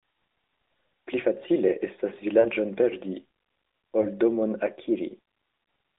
Pli facile estas vilaĝon perdi, ol domon akiri.